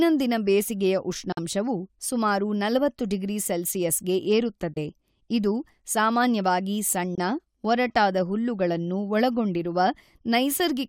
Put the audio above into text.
ದೈನಂದಿನ ಬೇಸಿಗೆಯ ಉಷ್ಣಾಂಶವು ಸುಮಾರು ೪೦ ಡಿಗ್ರಿ ಸೆಲ್ಸಿಯಸ್‌ಗೆ ಏರುತ್ತದೆ ಇದು ಸಾಮಾನ್ಯವಾಗಿ ಸಣ್ಣ, ಒರಟಾದ ಹುಲ್ಲುಗಳನ್ನು ಒಳಗೊಂಡಿರುವ ನೈಸರ್ಗಿಕ